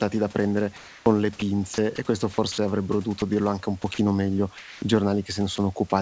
da prendere con le pinze e questo forse avrebbero dovuto dirlo anche un pochino meglio i giornali che se ne sono occupati